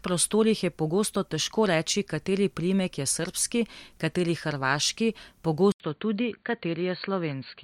prostorih je pogosto težko reči, kateri priimek je srbski, kateri hrvaški, pogosto tudi, kateri je slovenski.